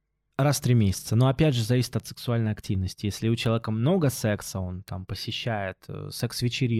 раз в три месяца. Но опять же, зависит от сексуальной активности. Если у человека много секса, он там посещает э, секс-вечеринки,